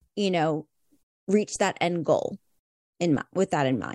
You know, reach that end goal in with that in mind.